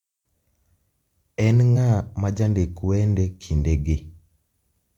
En ng'a majandik wende kindegi